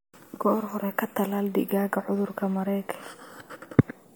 Goor hore ka tallaal digaagga cudurka Marek.